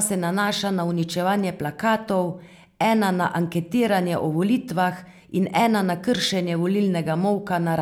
se nanaša na uničevanje plakatov, ena na anketiranje o volitvah in ena na kršenje volilnega molka na